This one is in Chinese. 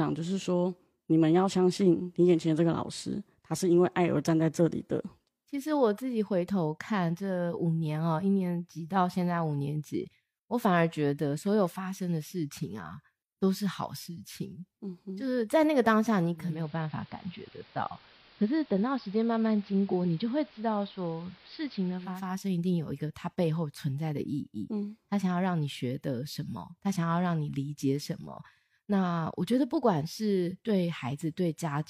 长，就是说，你们要相信你眼前的这个老师，他是因为爱而站在这里的。其实我自己回头看这五年啊，一年级到现在五年级，我反而觉得所有发生的事情啊都是好事情。嗯，就是在那个当下，你可能没有办法感觉得到，可是等到时间慢慢经过，你就会知道说事情的发生一定有一个它背后存在的意义。嗯，他想要让你学得什么？他想要让你理解什么？那我觉得，不管是对孩子、对家